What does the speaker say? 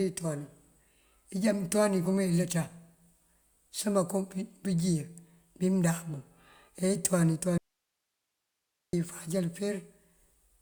itoon, unjá mëntooni këwín mënlëţan. Suma kom pëjíir bí mëndáan mun. Etoon, itoon ifáacal feer.